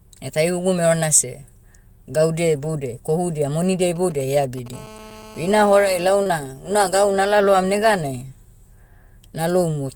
taihugu merona seh, gaudia iboudiai kohudia monidia iboudiai eabidia. Ina horai launa, una gau nalaloam neganai, naloumu